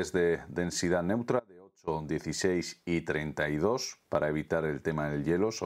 de densidad neutra 8, 16 y 32 para evitar el tema del hielo sobre